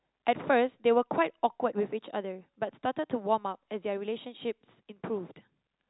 at first they were quite awkward with each other but started to warm up as their relationships improved